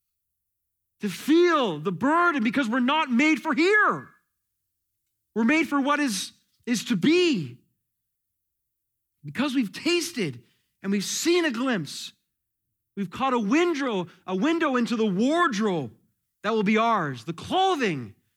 to feel the burden because we're not made for here. We're made for what is is to be. Because we've tasted and we've seen a glimpse We've caught a window, a window into the wardrobe that will be ours, the clothing